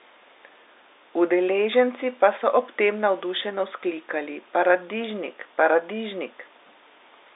Udeleženci pa so ob tem navdušeno vzklikali: "Paradižnik, paradižnik".